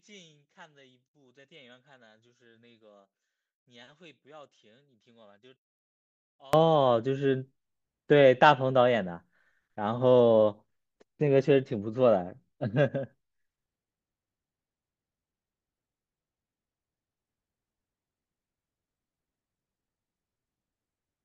近看的一部在电影院看的，就是那个《年会不要停》，你听过吗？就哦，就是对大鹏导演的，然后那个确实挺不错的，